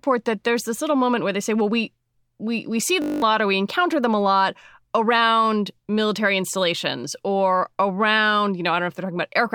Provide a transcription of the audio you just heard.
report that there's this little moment where they say, well, we we we see lot or we encounter them a lot around military installations or around, you know, I don't know if they're talking about aircraft